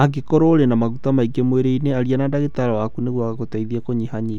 Angĩkorũo ũrĩ na maguta maingĩ mwĩrĩ-inĩ ,aria na ndagĩtarĩ waku nĩguo agũteithie kũnyihanyihia.